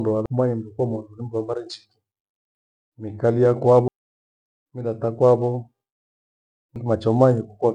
mwaende kwa mwandu ni mndu wambare njiki. Miikalie kwavo, mila takwavo, nkumacha umanye kukowambako